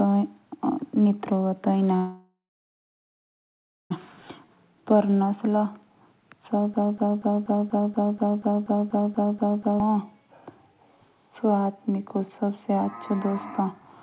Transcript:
आइना। कुत्तो की नसलो सब आदमी को सबसे अच्छा दोस्त है।